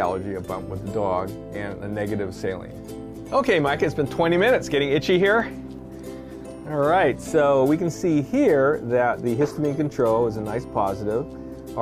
allergy, a bump with the dog, and a negative saline. Okay, Mike, it's been 20 minutes. Getting itchy here? All right, so we can see here that the histamine control is a nice positive.